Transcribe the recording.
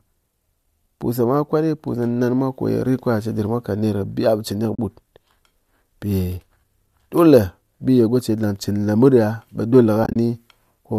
ner bi gha po chen nyi kɨ ɓut, mpi dole bi ye goche lang chɨn lemut gha be dole ko ghá ni ko